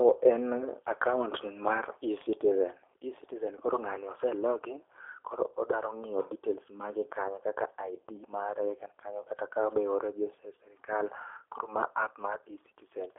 en akaunt mar eCitizen. eCitizen koro ng'ani ose log in koro odwaro ngiyo details mage kanyo kaka ID mare kar kanyo kata ka o register e sirkal koro ma app mar eCitizen